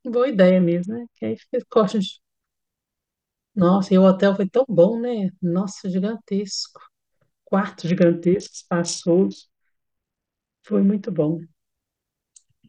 boa ideia mesmo, né? Que aí fica corte de... Nossa, e o hotel foi tão bom, né? Nossa, gigantesco. Quarto gigantesco, espaçoso. Foi muito bom.